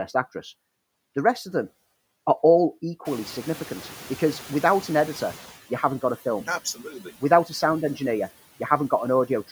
Best Actress. The rest of them are all equally significant because without an editor, you haven't got a film. Absolutely. Without a sound engineer, you haven't got an audio